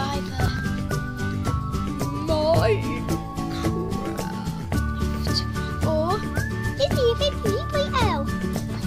either Minecraft or it's even 3.0.